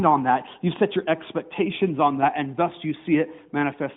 on that. You've set your expectations on that, and thus you see it manifest